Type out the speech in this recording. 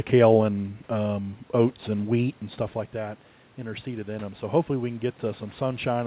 triticale and um, oats and wheat and stuff like that interseeded in them. So hopefully we can get uh, some sunshine and